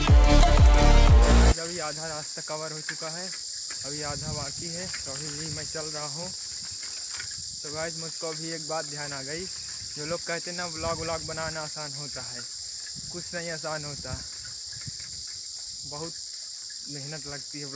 आधा रास्ता कवर हो चुका है अभी आधा बाकी है तो अभी भी मैं चल रहा हूँ तो गाइज मुझको अभी एक बात ध्यान आ गई जो लोग कहते ना ब्लॉग व्लाग बनाना आसान होता है कुछ नहीं आसान होता बहुत मेहनत लगती है